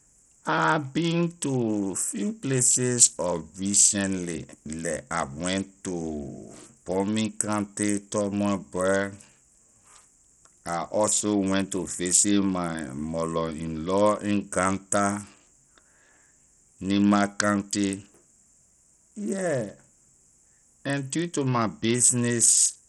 I been to few places of recently like I went to bomi county tubmanburg I also went to visit my mother in law in ganta nimba county yeah and due to my business